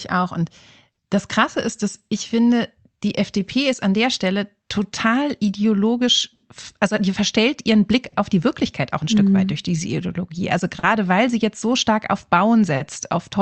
ich auch. Und das Krasse ist, dass ich finde, die FDP ist an der Stelle total ideologisch, also die verstellt ihren Blick auf die Wirklichkeit auch ein Stück mhm. weit durch diese Ideologie. Also gerade weil sie jetzt so stark auf Bauen setzt, auf